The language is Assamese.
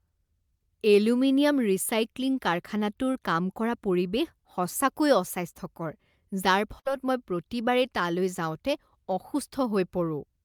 এলুমিনিয়াম ৰিচাইক্লিং কাৰখানাটোৰ কাম কৰাৰ পৰিৱেশ সঁচাকৈয়ে অস্বাস্থ্যকৰ যাৰ ফলত মই প্ৰতিবাৰেই তালৈ যাওঁতে অসুস্থ হৈ পৰোঁ।